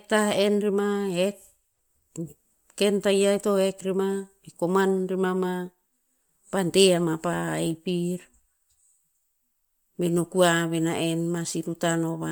tah en rema hek, ken tayiah ir to hek rema koman rema pa de ama pa haih pir. Ven o kua ven na en ma si ruta novan